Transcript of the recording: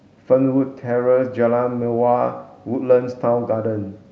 Fernwood Terrace Jalan Mawar Woodlands Town Garden